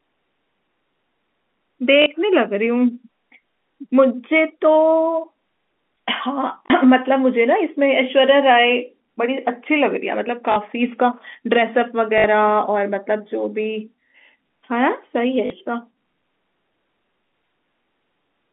देखने लग रही हूँ मुझे तो हाँ मतलब मुझे ना इसमें ऐश्वर्या राय बड़ी अच्छी लग रही है मतलब काफी इसका ड्रेसअप वगैरह और मतलब जो भी है ना सही है इसका